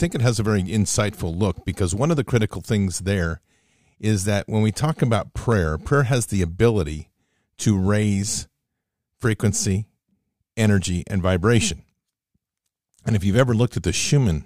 think it has a very insightful look because one of the critical things there is that when we talk about prayer, prayer has the ability to raise frequency, energy, and vibration. And if you've ever looked at the Schumann